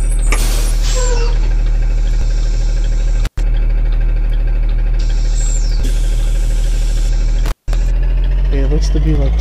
it looks to be like